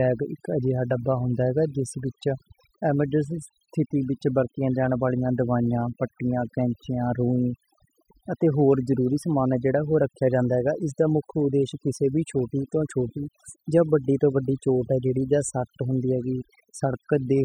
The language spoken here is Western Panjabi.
بیگ اک ڈبّا ہوندا ہے جس وچ ایمرجنسی ستھِتی وچ ورتیاں جان والیاں دوائیاں، پٹّیاں، کینچیاں، روئی اتے ہور ضروری سامان رکھیا جاندا ہے۔ اس دا مکھی مقصد کڑی چھوٹی توں چھوٹی جیویں وڈی توں وڈی چوٹاں دا ابتدائی علاج ہوندا اے۔ سڑک دے